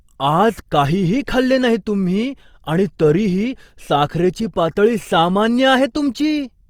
आज काहीही खाल्ले नाही तुम्ही आणि तरीही साखरेची पातळी सामान्य आहे तुमची!